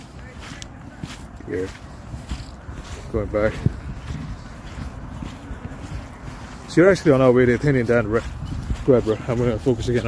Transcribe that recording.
here. Going back. So you're actually on our way to Athenian Diner, right? Grab, bro. I'm gonna focus again